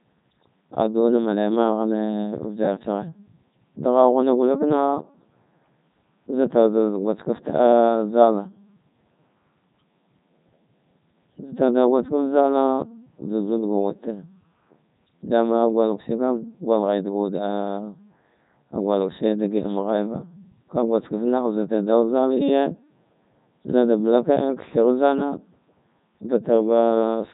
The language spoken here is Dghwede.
aduwan mana ereman ghe vabar ghe, daghu ghura guk vana zatarda ghar zam zala zatarda darzada da da juwa daga wude dama gul kush, kam, mgu ghai daga wude ah agul ku shi gul ghaiva, ka guskefte zata dargha zana iye nada bala ka kagh zana ba batarby.